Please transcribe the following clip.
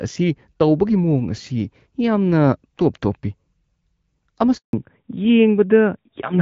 ꯑꯁꯤ ꯇꯧꯕꯒꯤ ꯃꯑꯣꯡ ꯑꯁꯤ ꯌꯥꯝꯅ ꯇꯣꯞ-ꯇꯣꯞꯄꯤ ꯑꯃꯁꯨꯡ ꯌꯦꯡꯕꯗ ꯌꯥꯝꯅ